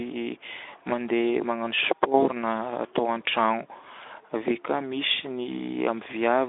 mandeha magnano sport na atao an-tragno. Ave ka misy ny an'ny viavy: